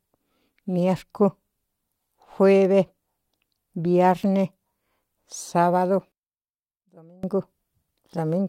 miercú juebe bierne sábadu domingu domingu